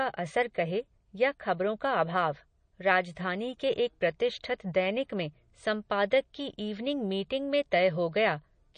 का असर कहे, या खबरों का अभाव, राजधानी के एक प्रतिष्ठत दैनिक में संपादक की इवनिंग मीटिंग में तय हो गया,